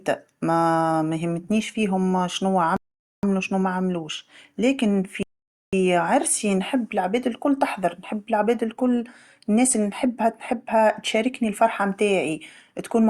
ما- ما يهمتنيش فيهم شنوا عملوا شنو ما عملوش. لكن في عرسي نحب العباد الكل تحضر نحب العباد الكل. الناس اللي نحبها نحبها تشاركني الفرحه متاعي، تكون